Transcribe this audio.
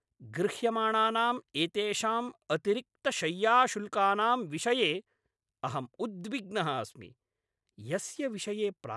गृह्यमाणानाम् एतेषाम् अतिरिक्तशय्याशुल्कानां विषये अहं उद्विग्नः अस्मि, यस्य विषये